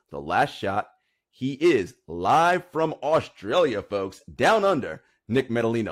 The Last Shot. He is live from Australia, folks, down under. Nick Metallinos,